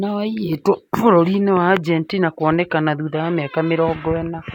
aiĩtwe bũrũrinĩ wa Argentina kwonekana thutha wa mĩaka mĩrongo ĩna